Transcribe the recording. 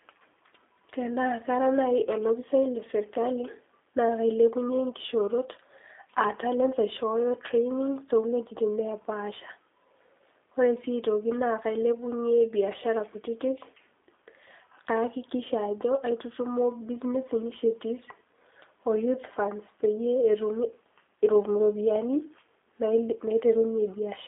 Tanaa Kara naai olopisai le serkali naa keilepunye inkishorot um talent, aishooyo training too inwuetin napaasha. Ore sii aitokie naa keilepunye biashara kutitik, kaakikisha ajo kaitutumo business initiative o youth funds peyie atumoki iropiani naiterunye biashara.